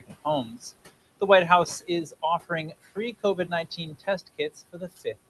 homes. The White House is offering free COVID 19 test kits for the fifth